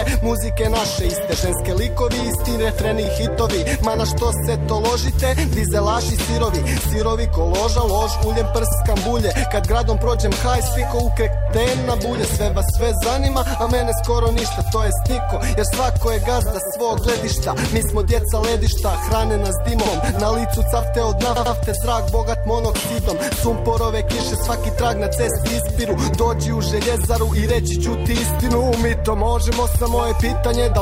muzike naše Iste ženske likovi, istine, freni hitovi Ma na što se to ložite, dizelaši sirovi Sirovi ko loža, lož, uljem prskam bulje Kad gradom prođem haj, svi ko na bulje Sve vas sve zanima, a mene skoro ništa To je stiko, jer svako je gazda svog gledišta Mi smo djeca ledišta, hrane nas dimom Na licu cafte od nafte, zrak bogat monoksidom Sum porove kiše Svaki trag na cesti ispiru Dođi u željezaru i reći ću ti istinu Mi to možemo, samo je pitanje da